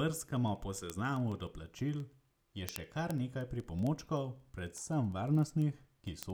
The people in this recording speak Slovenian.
pobrskamo po seznamu doplačil je še kar nekaj pripomočkov, predvsem varnostnih, ki